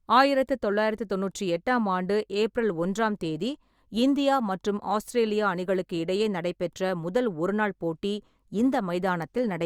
ஆயிரத்து தொள்ளாயிரத்து தொண்ணூற்றி எட்டாம் ஆண்டு ஏப்ரல் ஒன்றாம் தேதி இந்தியா மற்றும் ஆஸ்திரேலியா அணிகளுக்கு இடையே நடைபெற்ற முதல் ஒருநாள் போட்டி இந்த மைதானத்தில்